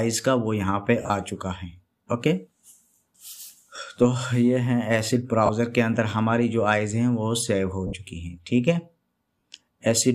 ice का वो यहाँ पे आ चुका है ओके तो ये है एसिड ब्राउज़र के अंदर हमारी जो आइज़ हैं वो सेव हो चुकी हैं ठीक है एसिड